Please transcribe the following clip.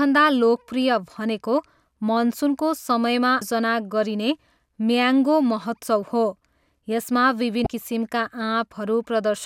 लोकप्रिय भनेको मनसुनको समयमा आयोजना गरिने म्याङ्गो महोत्सव हो, यसमा विभिन्न किसिमका आँपहरू प्रदर्शन